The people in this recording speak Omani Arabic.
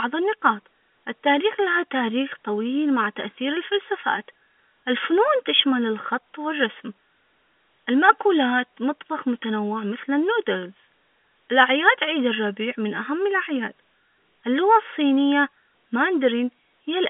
بعض النقاط التاريخ لها تاريخ طويل مع تأثير الفلسفات الفنون تشمل الخط والرسم المأكولات مطبخ متنوع مثل النودلز الأعياد عيد الربيع من أهم الأعياد اللغة الصينية ما ندرين هي